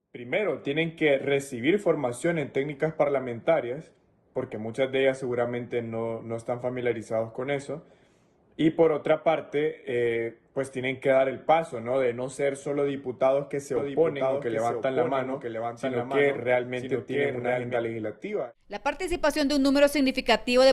Primero, tienen que recibir formación en técnicas parlamentarias, porque muchas de ellas seguramente no, no están familiarizados con eso. Y por otra parte, eh, pues tienen que dar el paso, ¿no? De no ser solo diputados que se oponen o que levantan la mano, sino que realmente tienen una agenda legislativa. La participación de un número significativo de